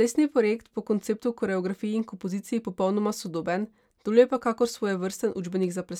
Plesni projekt po konceptu, koreografiji in kompoziciji popolnoma sodoben, deluje pa kakor svojevrsten učbenik za